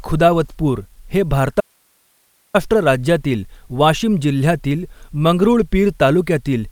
पेठखुदावतपूर हे भारतातील महाराष्ट्र राज्यातील वाशिम जिल्ह्यातील मंगरुळपीर तालुक्यातील